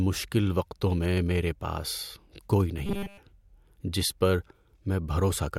مشکل وقتوں میں میرے پاس کوئی نہیں ہے جس پر میں بھروسہ کر